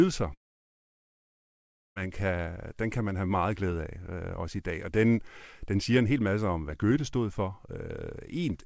lidelser, man kan, den kan man have meget glæde af, øh, også i dag. Og den, den siger en hel masse om, hvad Goethe stod for. Øh, en,